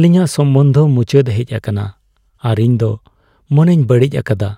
ᱟᱞᱤᱧᱟᱜ ᱥᱚᱢᱵᱚᱸᱫ ᱢᱩᱪᱟᱹᱫ ᱦᱮᱡ ᱟᱠᱟᱱᱟ ᱟᱨ ᱤᱧ ᱫᱚ ᱢᱚᱱᱮᱧ ᱵᱟᱹᱲᱤᱡ ᱟᱠᱟᱫᱟ ᱾